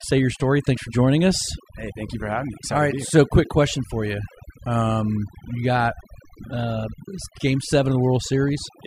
Say Your Story. Thanks for joining us. Hey, thank you for having me. Excited All right, so quick question for you. Um, you got uh, Game Seven of the World Series.